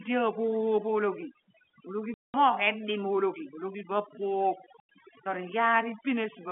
dia ophoph ologhi ologhi apoph toro iyaar ipin esi pho